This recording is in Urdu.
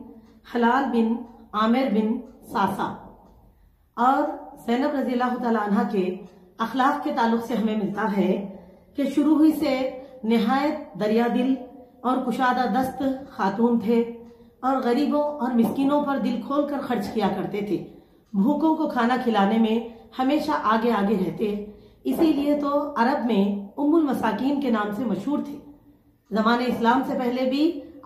حلال بن عامر بن ساسا اور زینب رضی اللہ تعالیٰ کے اخلاق کے تعلق سے ہمیں ملتا ہے کہ شروع ہی سے نہایت دریا دل اور کشادہ دست خاتون تھے اور غریبوں اور مسکینوں پر دل کھول کر خرچ کیا کرتے تھے بھوکوں کو کھانا کھلانے میں ہمیشہ آگے آگے رہتے اسی لیے تو عرب میں ام المساکین کے نام سے مشہور تھے زمانے اسلام سے پہلے بھی